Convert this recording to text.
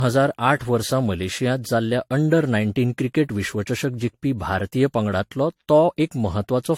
हजार आठ वर्सा मलेशियांत जाल्ल्या अंडर नायन्टीन क्रिकेट विश्वचषक जिखपी भारतीय पंगडांतलो तो एक म्हत्वाचो